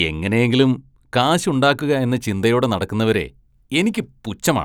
എങ്ങനെയെങ്കിലും കാശുണ്ടാക്കുകയെന്ന ചിന്തയോടെ നടക്കുന്നവരെ എനിക്ക് പുച്ഛമാണ്.